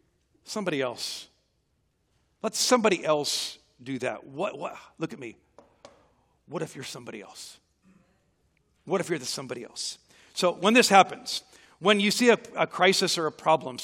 Somebody else. Let somebody else do that. What, what, look at me. What if you're somebody else? What if you're the somebody else? So when this happens, when you see a, a crisis or a problem,